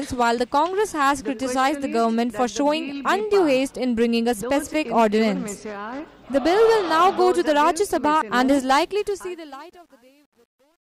while the Congress has criticized the government for showing undue haste in bringing a specific ordinance. The bill will now go to the Rajya Sabha and is likely to see the light of the day with both